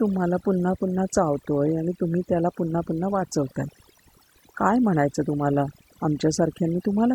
तुम्हाला पुन्हा पुन्हा चावतोय आणि तुम्ही त्याला पुन्हा पुन्हा वाचवतायत काय म्हणायचं तुम्हाला आमच्यासारख्यांनी तुम्हाला